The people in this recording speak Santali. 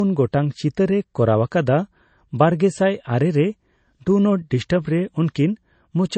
ᱜᱚᱴᱟᱝ ᱪᱤᱛᱟᱹᱨᱮ ᱠᱚᱨᱟᱣ ᱟᱠᱟᱫᱟ; ᱵᱟᱨᱜᱮᱥᱟᱭ ᱟᱨᱮ ᱨᱮ 'ᱰᱩ ᱱᱚᱴ ᱰᱤᱥᱴᱟᱨᱵ' ᱨᱮ ᱩᱱᱠᱤᱱ ᱢᱩᱪᱟᱹᱫ